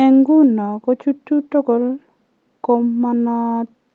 En nguno ko chuto tukul ko manaatin